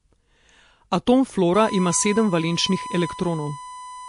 Atom fluora ima sedem valenčnih elektronov.